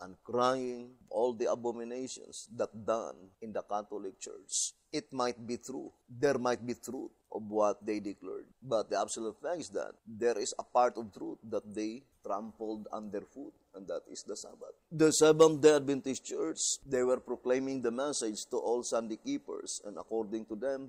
and crying all the abominations that done in the Catholic Church. It might be true. There might be truth of what they declared. But the absolute fact is that there is a part of truth that they trampled underfoot and that is the Sabbath. The Seventh-day Adventist Church, they were proclaiming the message to all Sunday keepers, and according to them,